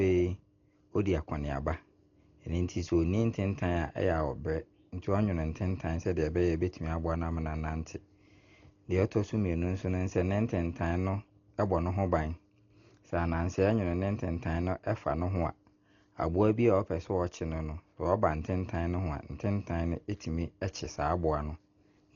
afei ɔdi akɔneaba. Ɛno nti sɛ ɔnni ntentan a ɛyaa ɔbrɛ. Nti ɔnwono ntentan sɛdeɛ ɛbɛyaa ɔbɛtumi aboa no ama no anante. Deɛ ɛtɔ so mmienu ne sɛ, ne ntentan no ɛbɔ ne ho ban. Sɛ Ananse ɛnwono ne ntentan no ɛfa ne ho a, aboa bi ara ɔpɛ akye no no ba ntentan no ho a, ntentan no tumi kye saa aboa no. Ɛno